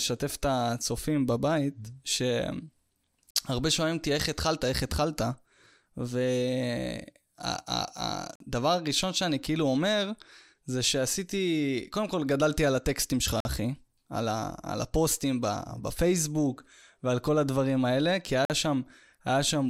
לשתף את הצופים בבית, שהרבה שואלים אותי איך התחלת, איך התחלת, ו... הדבר הראשון שאני כאילו אומר, זה שעשיתי, קודם כל גדלתי על הטקסטים שלך, אחי, על, ה, על הפוסטים בפייסבוק ועל כל הדברים האלה, כי היה שם, היה שם